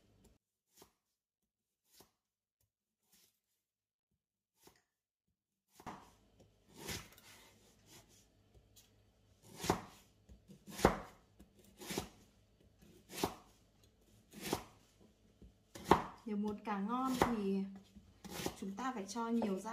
nếu muốn cá ngon thì chúng ta phải cho nhiều gia